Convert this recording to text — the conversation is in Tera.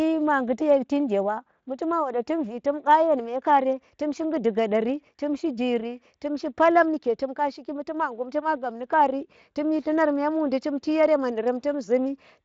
ma ngiti ye shit jewa mu tumwa wode tum vi tum ghayen mhe kare tunshi ngumdi gadari, tunshi jiri tumshi palam nike tumka shiki bu tum wa ngum, tuna gabni kari tum shi llunar memundi chem chi yar ya manarem chem